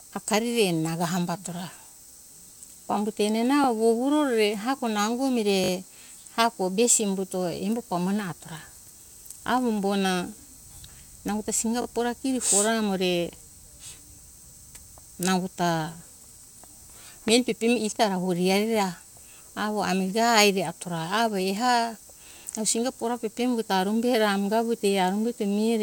akari re avo hambatora aute enana na vovuro re ehako nango emi re hako besi umbuto embo pamone atora avo umbona nango singa fora kiri fora amore nango ta meni pepemi angari ra avo ami ga aire atora avo eha singa fora embo mi ga arumbe re arumbeto mihe